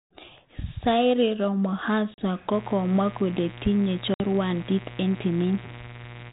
cyril Ramaphosa kokamwa kole tinye chorwatit en timit